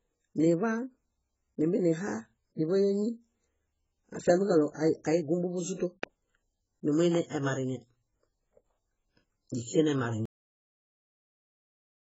Niḃaan nímbie nihaa niḃay áñi afiamiġaɭo aigumbu búzuto, nimuini emariŋe. Níxien emariŋe.